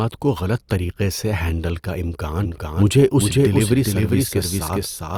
کو غلط طریقے سے ہینڈل کا امکان مجھے اس ڈیلیوری سروس کے ساتھ